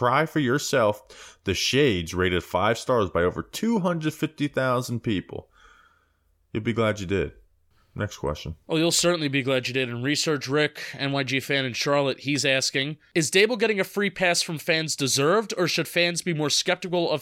Try for yourself the shades rated five stars by over 250,000 people. You'll be glad you did. Next question. Well, oh, you'll certainly be glad you did. And research Rick, NYG fan in Charlotte, he's asking Is Daboll getting a free pass from fans deserved, or should fans be more skeptical of